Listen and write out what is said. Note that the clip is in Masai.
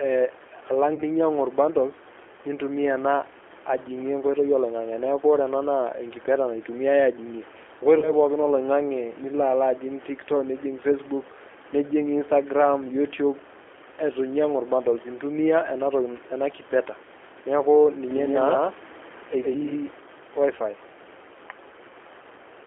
alang' ninyang''u bundles, nintumia ena ajing'ie enkoitoi oloing'ang'e. Ore ena naa enkipeta naitumiai ajing'ie nkoitoi pookin oloing'ang'e nilo alo ajing' tiktok, nijing' facebook, nijing' instagram, youtube, etu inyang'u irbundles intumia ena kipeta neeku naa inye eji wifi.